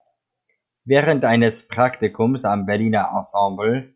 Während eines Praktikums am Berliner Ensemble